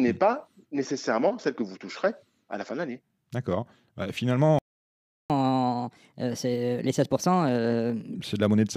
n'est pas nécessairement celle que vous toucherez à la fin de l'année. D'accord. Bah, finalement, euh, c'est les 16%, euh, c'est de la monnaie de